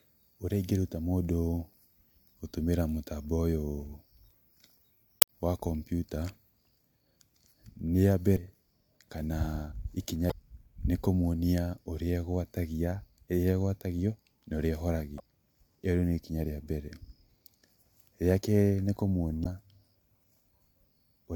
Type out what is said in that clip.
Ũrĩa ingĩruta mũndũ gũtũmĩra mũtambo ũyũ wa kompiuta, nĩ wa mbere, kana ikinya nĩ kũmwonia ũrĩa ĩgwatagio na ũrĩa ĩhũragio, ĩyo rĩu nĩ ikinya rĩa mbere. Rĩa kerĩ nĩ kũmwonia ũrĩa mũndũ